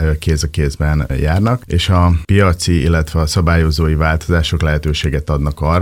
kéz a kézben járnak, és a piaci, illetve a szabályozói változások lehetőséget adnak arra,